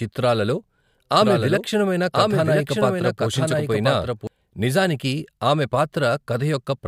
చిత్రాలలో ఆమె విలక్షణమైన కథానాయిక పాత్ర పోషించకపోయినా, నిజానికి ఆమె పాత్ర కథ యొక్క